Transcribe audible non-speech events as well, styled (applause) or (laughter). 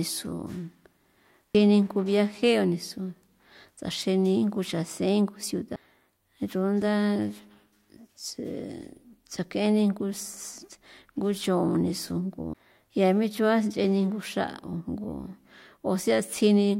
nisu tsini ngu viaje o nisu tsaxeni nguchase ngu ciudad rugunda (noise) tse tsak'e ni nguxo niso ngu yame chua nche'e ni ngoxra'u ngu ó sea tsjini